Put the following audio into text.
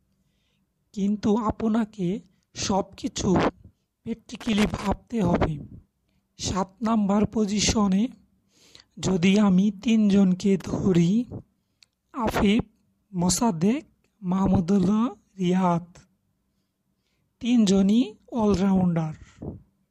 কিন্তু আপনাকে সব কিছু প্র্যাকটিক্যালি ভাবতে হবে সাত নাম্বার পজিশনে যদি আমি তিনজনকে ধরি আফিফ মোসাদেক মাহমুদুল্লাহ রিয়াদ তিনজনই অলরাউন্ডার